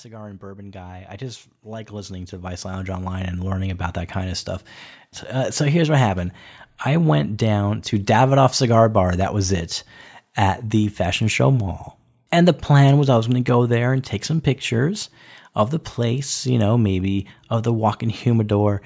cigar and bourbon guy. I just like listening to Vice Lounge online and learning about that kind of stuff. So, uh, so here's what happened. I went down to Davidoff Cigar Bar. That was it at the Fashion Show Mall. And the plan was I was going to go there and take some pictures of the place, you know, maybe of the walk in humidor,